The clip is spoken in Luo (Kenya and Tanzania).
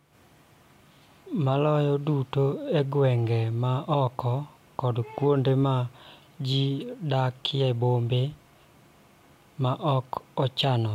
Maloyo duto e gwenge ma oko kod kuonde ma ji dak e bombe ma ok ochanore.